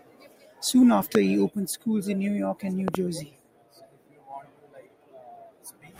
Soon after, he opened schools in New York and New Jersey.